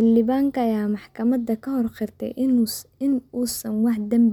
Xildhibaanka ayaa maxkamadda ka hor qirtay in uusan wax dambi